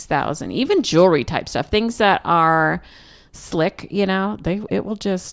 E6000, even jewelry type stuff, things that are slick, you know, they it will just